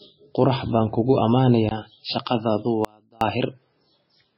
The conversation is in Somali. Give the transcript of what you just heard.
Qurux baan kugu ammaanayaa, shaqadaadu daahir.